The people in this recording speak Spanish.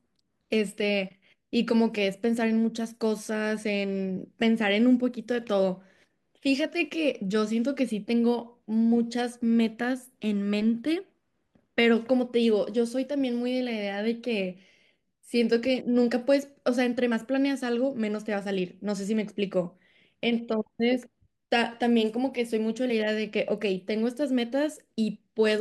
Este, y como que es pensar en muchas cosas, en pensar en un poquito de todo. Fíjate que yo siento que sí tengo muchas metas en mente, pero como te digo, yo soy también muy de la idea de que Siento que nunca puedes, o sea, entre más planeas algo, menos te va a salir. No sé si me explico. Entonces, ta- también como que soy mucho de la idea de que, ok, tengo estas metas y puedo